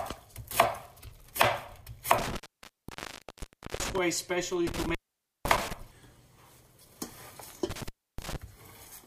way, especially